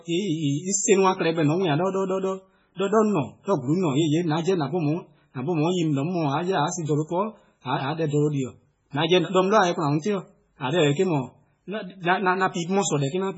:yee' en 'no-a klehkpeh :mor worn-ih 'no 'de :dha 'on :ne-a, 'de gluun 'on :ne-a :an 'bhorn :on 'ye 'de yi :mor-: 'on mor-: :a 'ye son+ :dha :due' po :a 'ye deh :dha :due' di-dih, :an 'jeh 'de 'on 'bli :an mu 'ti-', :eh :korn dhih eh 'wee', eh-: 'dhu 'an pi 'mo- :sorn deh eh-: 'an